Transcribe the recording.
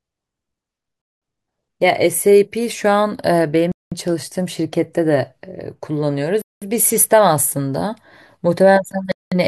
Ya SAP şu an e, benim çalıştığım şirkette de e, kullanıyoruz. Bir sistem aslında. Muhtemelen sen hani